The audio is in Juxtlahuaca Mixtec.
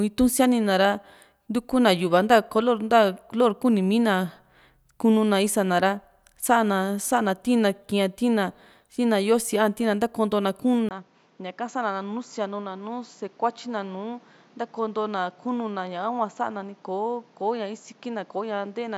itu´n sianina ra ntuku na yu´va nta kolor nta kolor kunimi na kununa isaa na ra sa´na sa´na tii´n na kia´n tina ra tii´n na yo´o síaa tii´n nara ntakonto na kunu na ñaka sa´nana nùù síanu na nùù sée kuatyi na nùù ntakonto na kununa ñaka hua sa´na ni kò´o kò´o ña iskiki na ko´ña ntee